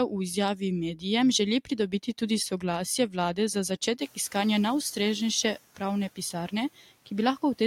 v izjavi medijem, želi pridobiti tudi soglasje vlade za začetek iskanja najustreznejše pravne pisarne, ki bi lahko v